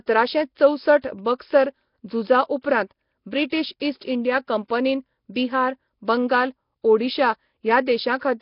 सतराशें चौसठ बक्सर झुजा उपरांत ब्रिटीश ईस्ट इंडिया कंपनीन बिहार, बंगाल, ओडिशा ह्या देशांखातीर